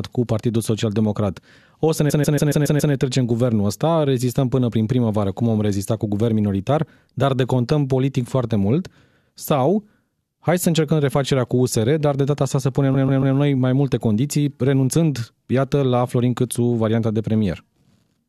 cu Partidul Social Democrat, o să ne trecem guvernul ăsta, rezistăm până prin primăvară, cum am rezistat cu guvern minoritar, dar decontăm politic foarte mult, sau hai să încercăm refacerea cu USR, dar de data asta să punem noi mai multe condiții, renunțând, iată, la Florin Câțu, varianta de premier.